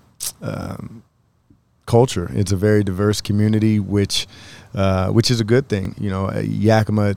um, culture. It's a very diverse community, which uh, which is a good thing. You know, uh, Yakima